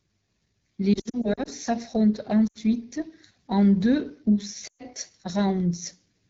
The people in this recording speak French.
Les joueurs s'affrontent ensuite en deux ou sept rounds.